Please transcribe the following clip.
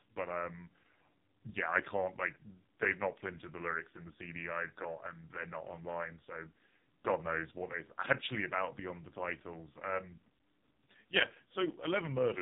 but um yeah i can't like they've not printed the lyrics in the cd i've got and they're not online so God knows what it's actually about beyond the titles. Um, yeah, so Eleven Murders